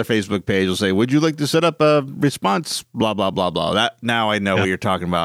Facebook page will say, "Would you like to set up a response?" Blah blah blah blah. That now I know yeah. what you're talking about.